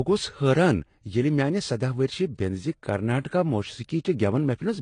گوس حیران ییٚلہ میانہ سدہَ ؤرشہ بیٚنٛزِ کرناٹک موسیقی چہ گیون محفل منٛز